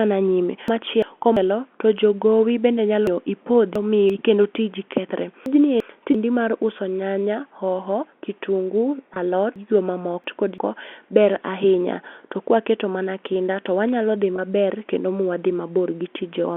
mana nyime. Komachielo to jo gowi bende nyalo miyo ipodhi kendo tiji kethre. Tijni endi mar uso nyanya, hoho, kitunguu, alot kod gigo mamoko, ber ahinya. To kwaketo mana kinda to wanyalo dhi maber kendo muwadhi mabor gi tijewa